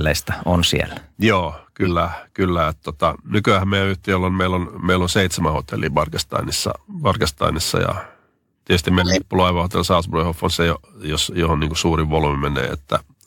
hotelleista on siellä. Joo, kyllä, kyllä. Että tota, nykyään meidän yhtiöllä on, meillä on, meillä on seitsemän hotellia Barkestainissa, Barkestainissa ja tietysti meidän lippulaiva Hotel Salzburghof on se, jos, johon niin kuin suurin volyymi menee, että,